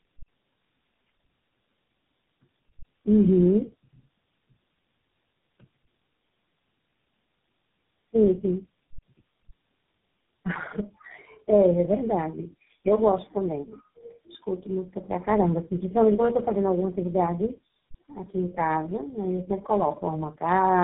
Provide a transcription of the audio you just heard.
Uhum. Sim, sim. É, é verdade. Eu gosto também. Escuto música pra caramba, assim, principalmente quando eu tô fazendo alguma atividade aqui em casa, aí eu sempre coloco uma casa.